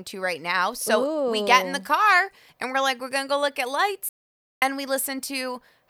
to right now. So Ooh. we get in the car and we're like, we're going to go look at lights. And we listen to